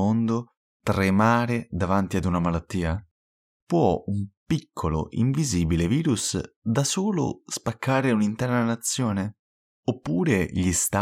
mondo tremare davanti ad una malattia? Può un piccolo, invisibile virus da solo spaccare un'intera nazione? Oppure gli